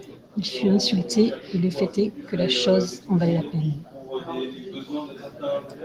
Il fut insulté, et le fait est que la chose en valait la peine.